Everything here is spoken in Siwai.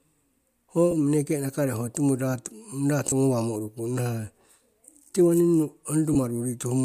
Ho ong neke inakarei, ho timuru ratu, ratu gawamo urukung, nahah, tiwoning ong rumaru ritu hummo